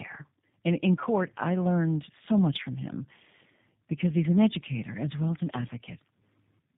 care. And in court, I learned so much from him because he's an educator as well as an advocate.